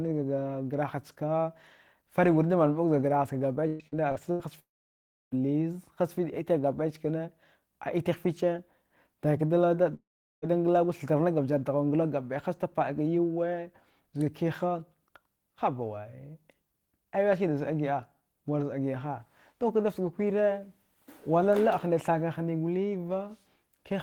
chkine zga graha chka farigurda man mbɗuk zga graha chka gabɗai chkine aka chacham hazfich tamblizz hazfichda iytighh gabɗai chkine, a iytigh fiche dghaikada glagwa dghaida nglagwa thatarghanga zjar dghau gabɗai hasta paɗga yauwa zga kiha habawai ai wiyah skida zɗa gida mak zɗa giɗaha dghukadafga kwira wala laɗ hnida thakgha hniva kiha